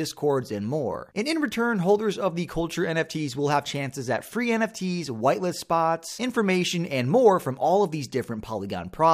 discords, and more. And in return, holders of the Culture NFTs will have chances at free NFTs, whitelist spots, information, and more from all of these different Polygon